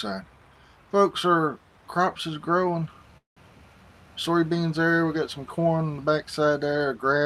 side. Folks, our crops is growing. Soybeans there, we got some corn on the backside there, grass